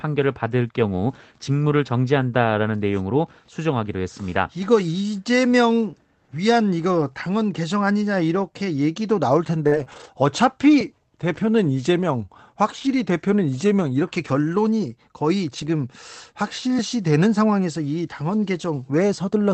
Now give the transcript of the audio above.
판결을 받을 경우 직무를 정지한다라는 내용으로 수정하기로 했습니다. 이거 이재명 위안 이거 당헌 개정 아니냐 이렇게 얘기도 나올 텐데 어차피 대표는 이재명, 확실히 대표는 이재명 이렇게 결론이 거의 지금 확실시 되는 상황에서 이 당헌 개정 왜